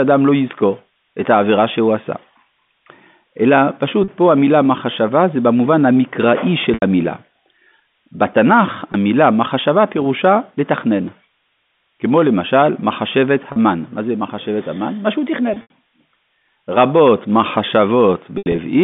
שאדם לא יזכור את העבירה שהוא עשה? אלא פשוט פה המילה מחשבה זה במובן המקראי של המילה. בתנ"ך המילה מחשבה פירושה לתכנן. כמו למשל מחשבת המן. מה זה מחשבת המן? מה שהוא תכנן. רבות מחשבות בלב